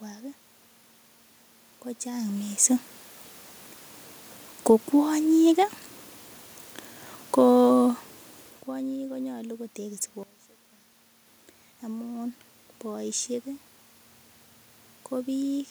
kwag kochang mising kokwanyik konyalu kotekisis baishek chwak amun baishek kobik